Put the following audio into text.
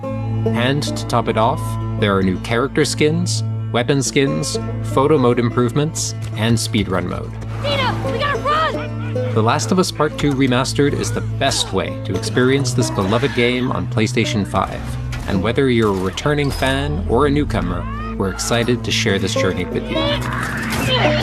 And to top it off, there are new character skins, weapon skins, photo mode improvements, and speedrun mode. Nina, the Last of Us Part 2 Remastered is the best way to experience this beloved game on PlayStation 5. And whether you're a returning fan or a newcomer, we're excited to share this journey with you.